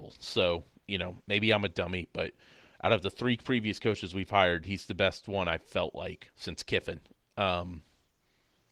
So you know, maybe I'm a dummy, but out of the three previous coaches we've hired, he's the best one I felt like since Kiffin. Um,